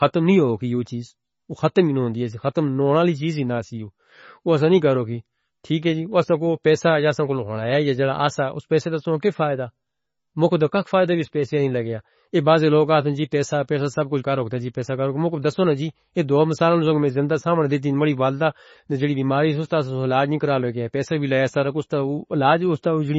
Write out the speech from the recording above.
ختم نئیں تھیسی۔ ایہ چیز ختم ای نئیں تھیندی، ختم نوں نال چیز ای نئیں آندی۔ اوہ اساں نئیں کیتی، اس توں کوئی پیسہ جاں سانکوں لوں آئے اے۔ ایس پیسے دا سانکوں کیا فائدہ اے؟ موقع دسو نا، فائدہ وی ایس پیسے دا نئیں لگدا۔ ایہ بعض لوگ آندے نیں جی 'پیسہ سب کجھ کر ہو گئے' جی 'پیسہ کر ہو گئے'۔ موقع دسو نا جی، ایہ دوہ مسالے جیون دے وچ زندہ سامنے دے دیں۔ بڑی والدہ دی جڑی بیماری، سستا سستہ علاج نئیں کروا سکدے۔ پیسہ وی گھد سارا کجھ، تے علاج وی ہوندا ہووے پر جڑی